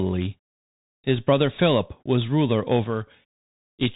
Galilee, his brother Philip was ruler over